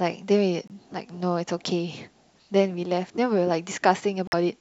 like deal with it like no it's okay then we left then we were discussing about it